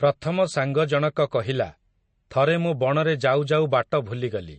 ପ୍ରଥମ ସାଙ୍ଗ ଜଣକ କହିଲା, ଥରେ ମୁଁ ବଣରେ ଯାଉଯାଉ ବାଟ ଭୁଲିଗଲି ।